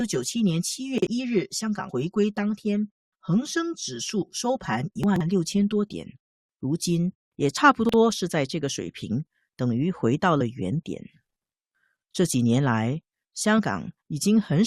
九七年七月一日香港回归当天，恒生指数收盘一万六千多点，如今。也差不多是在这个水平，等于回到了原点。这几年来，香港已经很